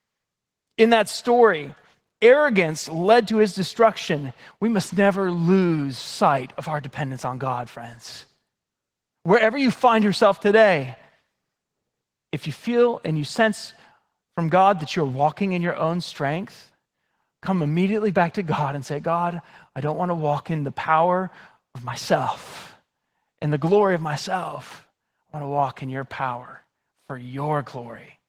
In that story, Arrogance led to his destruction. We must never lose sight of our dependence on God, friends. Wherever you find yourself today, if you feel and you sense from God that you're walking in your own strength, come immediately back to God and say, God, I don't want to walk in the power of myself and the glory of myself. I want to walk in your power for your glory